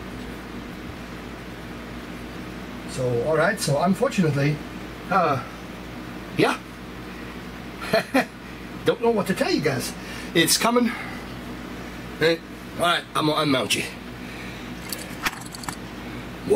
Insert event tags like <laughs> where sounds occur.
So, all right, so unfortunately, uh, yeah. <laughs> Don't know what to tell you guys. It's coming. It all right, I'm gonna unmount you.